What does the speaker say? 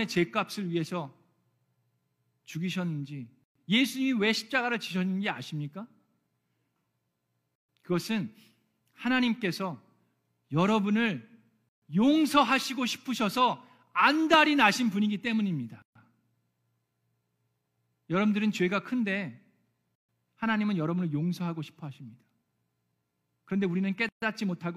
죄값을 위해서 죽이셨는지, 예수님이 왜 십자가를 지셨는지 아십니까? 그것은 하나님께서 여러분을 용서하시고 싶으셔서 안달이 나신 분이기 때문입니다. 여러분들은 죄가 큰데 하나님은 여러분을 용서하고 싶어 하십니다. 그런데 우리는 깨닫지 못하고